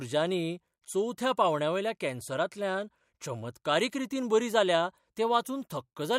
मूरजानी चवथ्या पांवड्यावेल्या कॅन्सरांतल्यान चमत्कारीक रितीन बरी जाल्या तें वाचून थक्क जालें